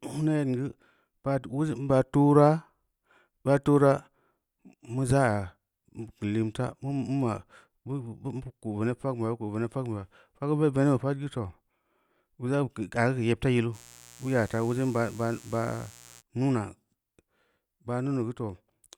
geu ba’ foora, ba’ toora mu za’yaa geu limta mu ma bu ko veneb fak “beya, bu ko veneb faknbeya, fakbu ba venebu pad geu too, yabu keu kan geu yeb ta yilu bu yaata ulajen ba ɓa ɓa munu, ba munu geu too